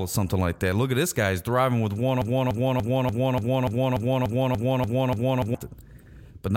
or something like that. Look at this guy. He's driving with one talented. But